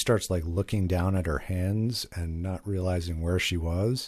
starts like looking down at her hands and not realizing where she was.